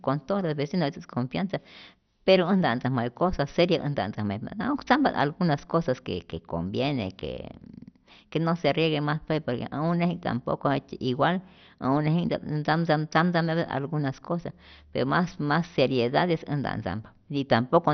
con todo los vecinos nä'it confianza, pero äj nta't ntzajmapya cosas serios, ät nta't ntzajmayajpa, oktzampa't algunas cosas que que conviene que no se riegue mas, pues por que ä uneji'k tampoco jejtzye igual, ä uneji'knhta'p mtzam tzam tzamtzamnapyatä algunas cosas, pero mas mas secierades äj nta't tzampa, ni tampoco